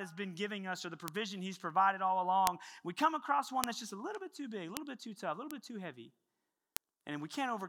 has been giving us or the provision he's provided all along. We come across one that's just a little bit too big, a little bit too tough, a little bit too heavy, and we can't